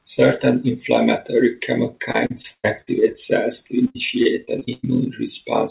Certain inflammatory chemokines activate cells to initiate an immune response